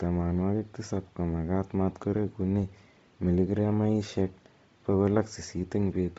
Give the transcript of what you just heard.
70 komagaat matkoregunee miligramishek 800 eng betuut